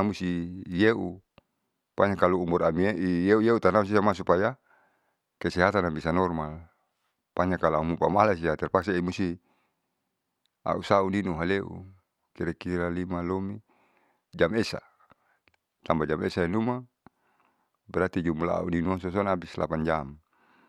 muusti ieu pokonya kalo umur amyei yeu yeu tanam siam supaya ksehatanam bisa normal. Pokonya kalo aupamalas iya terpaksa iya musti ausauninu haleu kira kira lima lomi jam esa sampe jam esa ianuma berarti jumlah auninuam sosoan abis lapan jam